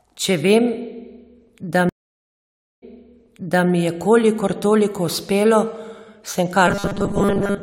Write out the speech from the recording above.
Če vem, da mi je kolikor toliko uspelo, sem kar zadovoljna.